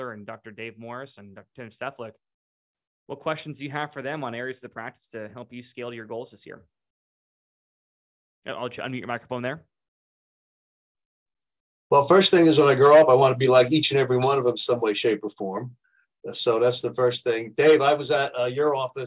and Dr. Dave Morris and Dr. Tim Steflik. What questions do you have for them on areas of the practice to help you scale to your goals this year? I'll let you unmute your microphone there. Well, first thing is when I grow up, I want to be like each and every one of them, some way, shape, or form. So that's the first thing. Dave, I was at uh, your office